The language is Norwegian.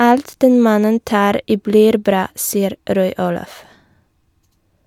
Alt den mannen tar i blir bra, sier Roy-Olav.